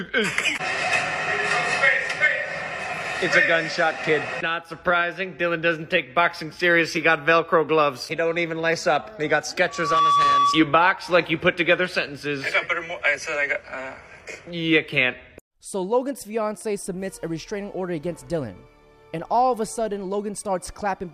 It's a gunshot, kid. Not surprising. Dillon doesn't take boxing serious. He got Velcro gloves. He don't even lace up. He got Skechers on his hands. You box like you put together sentences. I got better. I said I got. Uh... You can't. So Logan's fiance submits a restraining order against Dillon. And all of a sudden, Logan starts clapping